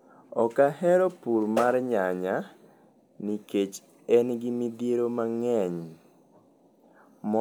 Okahero pur mar nyanya nikech en gimidhiero mang'eny